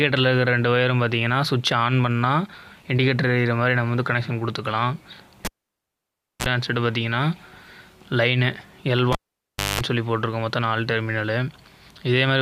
இண்டிகேட்டரில் இருக்கிற ரெண்டு ஒயரும் பார்த்தீங்கன்னா சுவிட்ச் ஆன் பண்ணால் இண்டிகேட்டர் எரியிற மாதிரி நம்ம வந்து கனெக்ஷன் கொடுத்துக்கலாம் அந்த சைடு பார்த்தீங்கன்னா லைனு எல் அப்படின்னு சொல்லி போட்டிருக்கோம் மொத்தம் நாலு டெர்மினலு இதே மாதிரி